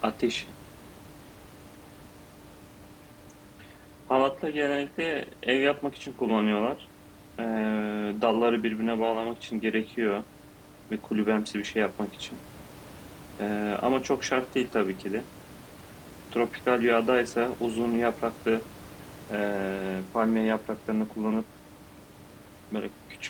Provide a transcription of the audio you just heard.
Ateş. Halatla genellikle ev yapmak için kullanıyorlar. Ee, dalları birbirine bağlamak için gerekiyor. Ve kulübemsi bir şey yapmak için. Ee, ama çok şart değil tabii ki de. Tropikal yağdaysa uzun yapraklı ee, palmiye yapraklarını kullanıp böyle küçük